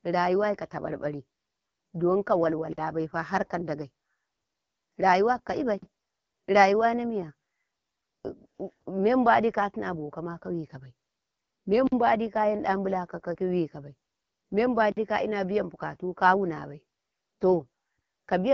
rayuwarka tabar-bare donka walwalabaifa harka Ndage, rayuwaka kai bai, rayuwa na miya me mbandi ka tuna abokama kawe kabai, me mbadi ka yanɗa a mlaka kawekabai, me mbaɗi ka'ina bayan bukatu kawunabai to ka biyan